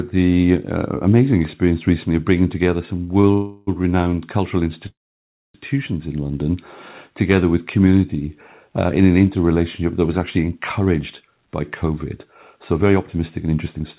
the uh, amazing experience recently of bringing together some world renowned cultural institutions in London together with community uh, in an interrelationship that was actually encouraged by COVID. So, a very optimistic and interesting